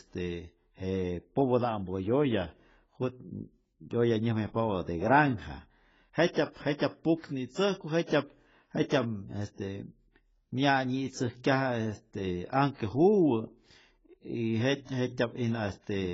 este je popota'mpä yoya, jut e ä yoya nyäjmayajpapä te granja jetyap jetyap puksni'tzäjku, jetyap jetyam este mya'nyitzäjkyaj este anhke juwä, y jet jetya'pijna este